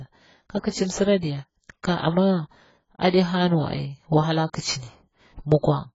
ka kicin msira diya ka ama aɗi hangniwa ai wahala kicini mi kwang